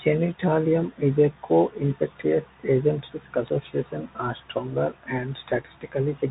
genitalium" is a co-infectious agent risk associations are stronger and statistically